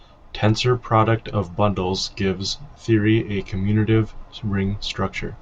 Tensor product of bundles gives -theory a commutative ring structure.